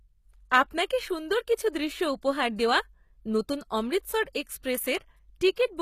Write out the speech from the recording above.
আপনাকে সুন্দর কিছু দৃশ্য উপহার দেওয়া নতুন 'অমৃতসর এক্সপ্রেস' এর টিকিট